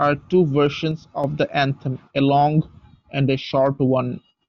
are two versions of the anthem: a long and a short one.